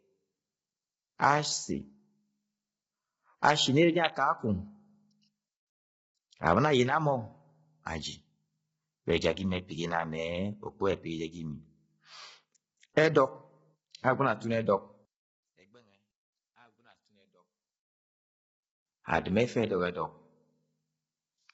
asi ashi nẹ ere jinang kakọng ẹbani ayina mọ-o aji bet ja ga imi ẹpigi ne-e. Okpup ẹpigi jẹ ga imi ẹdọk Agwagune atun ẹdok ẹgbẹn nwẹ Agwagune atun ẹdok, adɨma ẹdọk-ẹdọk